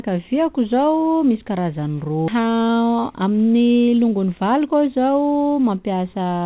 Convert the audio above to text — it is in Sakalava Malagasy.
fianakaviako zao! Misy karazany roy laha amin'ny longon'ny valiko aho zao mampiasa